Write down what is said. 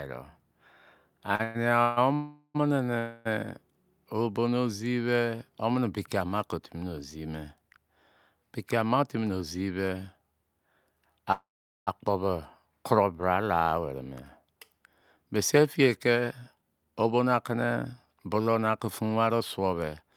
bido amer omene ne o bonu zime omene beke ama ko timi ozime beke ama timine ozime be akpo be kue mira la were mo mise ifieke o bo na ke ne bolou na ko fun ware o suo be